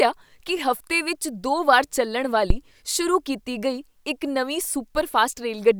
ਕੀ ਹਫ਼ਤੇ ਵਿੱਚ ਦੋ ਵਾਰ ਚੱਲਣ ਵਾਲੀ ਸ਼ੁਰੂ ਕੀਤੀ ਗਈ ਇੱਕ ਨਵੀਂ ਸੁਪਰਫਾਸਟ ਰੇਲਗੱਡੀ